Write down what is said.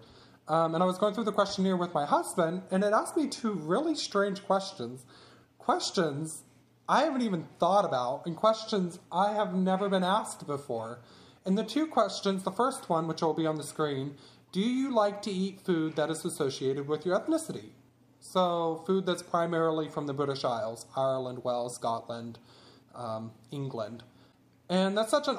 Um, and I was going through the questionnaire with my husband, and it asked me two really strange questions. Questions I haven't even thought about, and questions I have never been asked before. And the two questions the first one, which will be on the screen, do you like to eat food that is associated with your ethnicity? So, food that's primarily from the British Isles, Ireland, Wales, Scotland, um, England. And that's such an